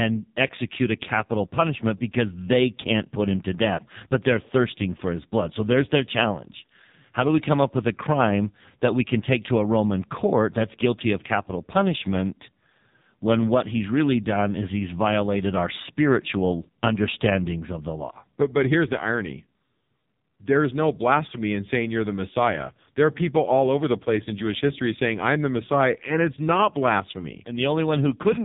and execute a capital punishment because they can't put him to death, but they're thirsting for his blood. So there's their challenge. How do we come up with a crime that we can take to a Roman court that's guilty of capital punishment? when what he's really done is he's violated our spiritual understandings of the law. But but here's the irony. There's no blasphemy in saying you're the Messiah. There are people all over the place in Jewish history saying I'm the Messiah, and it's not blasphemy. And the only one who couldn't